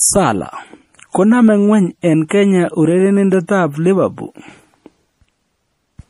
Salah: Konome ng'weny en Kenya urerenindetab Liverpool